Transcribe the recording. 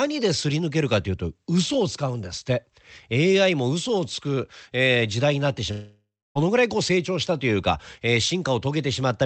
何ですり抜けるかというと嘘を使うんですって AI も嘘をつく、えー、時代になってしのぐらいこう成長したというか、えー、進化を遂げてしまった